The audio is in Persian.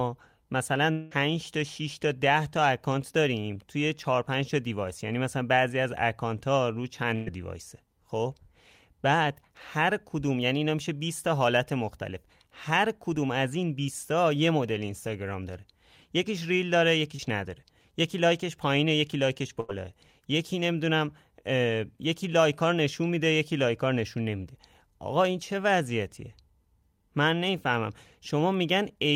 مثلا 5 تا 6 تا 10 تا اکانت داریم توی 4 5 تا دیوایس یعنی مثلا بعضی از اکانت ها رو چند تا دیوایسه خب بعد هر کدوم یعنی اینا میشه 20 تا حالت مختلف هر کدوم از این 20 تا یه مدل اینستاگرام داره یکیش ریل داره یکیش نداره یکی لایکش پایینه یکی لایکش بالا. یکی نمیدونم یکی لایکار نشون میده یکی لایکار نشون نمیده آقا این چه وضعیتیه من نمیفهمم شما میگن AB